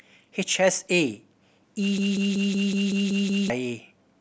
H S A E A